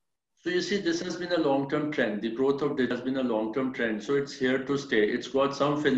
so you see this has been a long term trend the growth of digital has been a long term trend so it's here to stay it's got some